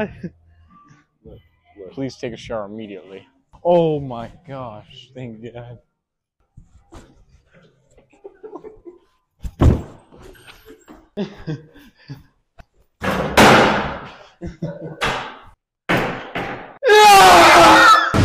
Look, look. Please take a shower immediately. Oh my gosh, thank God.